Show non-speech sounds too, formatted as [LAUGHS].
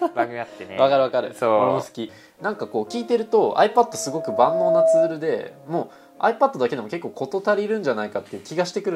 う番組あってね [LAUGHS] わかるわかるそう俺も好きなんかこう聞いてると iPad すごく万能なツールでもう iPad だけでも結構事足りるんじゃないかっていう気がしてくる